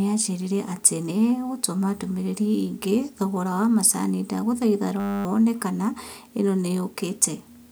aanjĩrire atĩ nĩ egũtũma ndũmĩrĩri ĩgiĩ thogora wa macini ndagũthaitha wone kana ĩyo nĩyũkĩte